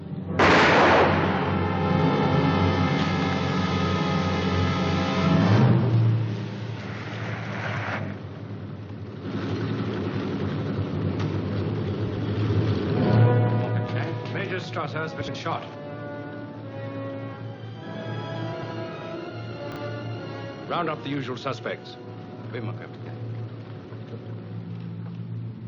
Major Strasser has been shot. Round up the usual suspects. Be my captain.